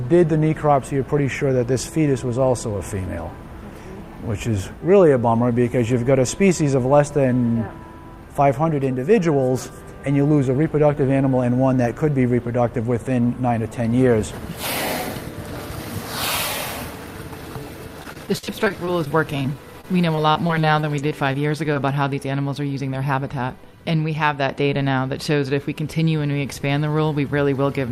did the knee necropsy are pretty sure that this fetus was also a female, which is really a bummer because you've got a species of less than yeah. 500 individuals and you lose a reproductive animal and one that could be reproductive within nine to 10 years. The ship strike rule is working. We know a lot more now than we did five years ago about how these animals are using their habitat and we have that data now that shows that if we continue and we expand the rule, we really will give